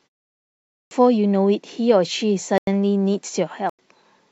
before you know it he or she suddenly needs your help